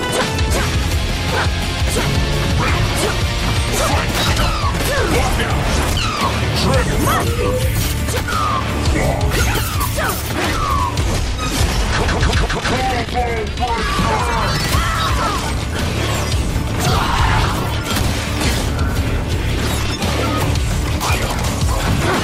Dragon!